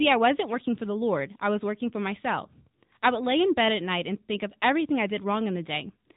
see, I wasn't working for the Lord, I was working for myself. I would lay in bed at night and think of everything I did wrong in the day.